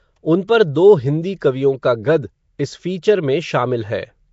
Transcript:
उन पर दो हिन्दी कवियों का गद, इस फ़ीचर में शामिल है